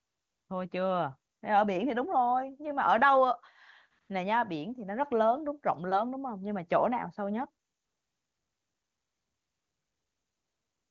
thua chưa Thế ở biển thì đúng rồi nhưng mà ở đâu ạ? nè nha biển thì nó rất lớn đúng rộng lớn đúng không nhưng mà chỗ nào sâu nhất